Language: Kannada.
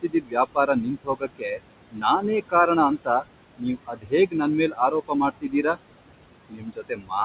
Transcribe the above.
ನಡೆಸ್ತಿದ್ದಿದ್ ವ್ಯಾಪಾರ ನಿಂತ್ಹೋಗಕ್ಕೆ ನಾನೇ ಕಾರಣ ಅಂತ ನೀವ್ ಅದ್ಹೇಗ್ ನನ್ಮೇಲ್ ಆರೋಪ ಮಾಡ್ತಿದೀರ? ನಿಮ್ ಜೊತೆ ಮಾತಾಡಕ್ಕೂ